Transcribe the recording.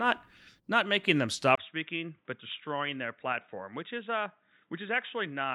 not not making them stop speaking, but destroying their platform, which is a uh, which is actually not